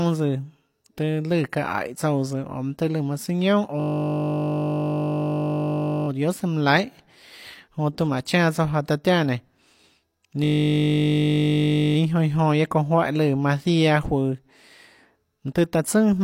tsøã tøjê lùã çaã aíhå tsouã tsøã oå mønâ lùã manã søâ ñiounà oå guiohà søã manã laihà jonã tiuã mánhå chanã tsouã jaå taã tiánã nénå ninâ jonã iã jonã guiaâ çounã juáhã lùã ziaã juøå mønâ tøhê taã tsønà